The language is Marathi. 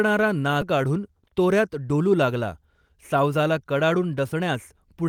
नाग काढून तोऱ्यात डोलू लागला, सावजाला कडाडून डसण्यास